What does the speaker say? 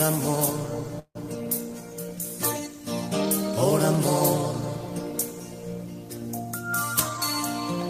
amor.